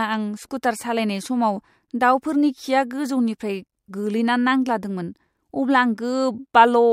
आं स्कुटार सालायनाय समाव दाउफोरनि खिआ गोजौनिफ्राय गोलैना नांद्लादोंमोन, अब्ला आं गोबाल'